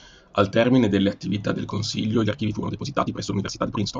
Al termine delle attività del Consiglio gli archivi furono depositati presso l'Università di Princeton.